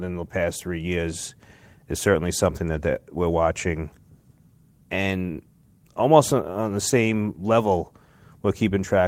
the past three years is certainly something that, that we're watching. And almost on the same level, we're keeping track